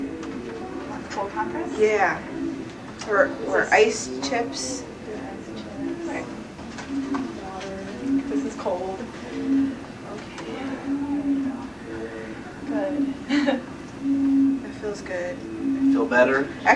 Cold compress? Yeah. Or, or ice chips. This is cold. Okay. Good. it feels good. I feel better?